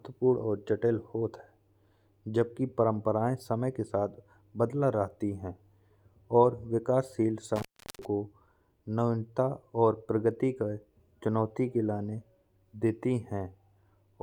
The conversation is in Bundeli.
महत्वपूर्ण और जटिल होत है जबकि परंपराए समय के साथ बदलत रहती हैं। और विकासशील समाजों को नयंत और प्रगति के चुनौति के लाने देती हैं।